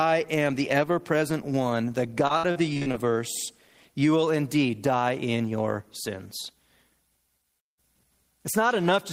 I am the ever present one, the God of the universe, you will indeed die in your sins. It's not enough just